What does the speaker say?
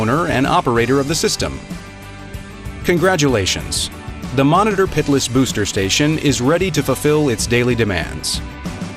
owner and operator of the system Congratulations! The Monitor Pitless Booster Station is ready to fulfill its daily demands.